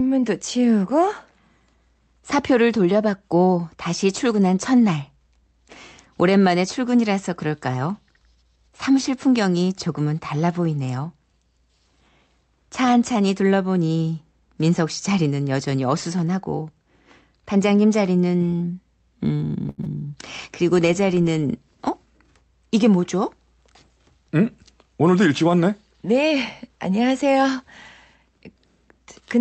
신문도 치우고 사표를 돌려받고 다시 출근한 첫날. 오랜만에 출근이라서 그럴까요? 사무실 풍경이 조금은 달라 보이네요. 차 한찬이 둘러보니 민석 씨 자리는 여전히 어수선하고 반장님 자리는 음 그리고 내 자리는 어 이게 뭐죠? 응? 오늘도 일찍 왔네? 네, 안녕하세요.